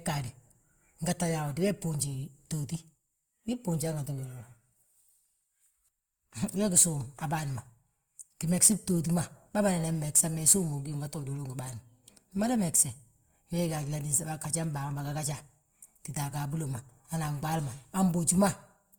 ggaade, ngette habe, bboonji btooti, wii bboonji hanganti ngi nduulu. We gí súm a bâan ma gimesi btooti ma, bâmadana wi megesa bari suumu ugíw, ngette uduulu wi ngi bâan. Wi mada megese, we ga a ggajam baa ma, baga gaja. Tita a gaabilo ma hana nɓaali ma, han boji ma,